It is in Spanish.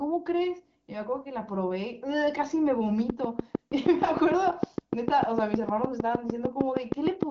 ¿cómo crees? Y me acuerdo que la probé, ¡ugh! casi me vomito. Y me acuerdo, neta, o sea, mis hermanos me estaban diciendo como de, ¿qué le